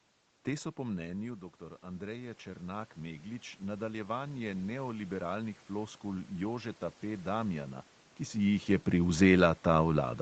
Te so po mnenju doktor andreje černak meglič nadaljevanje neoliberalnih floskul jožeta P damjana, ki si jih je privzela ta vlada.